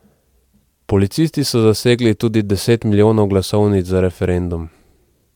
Policisti so zasegli tudi deset milijonov glasovnic za referendum.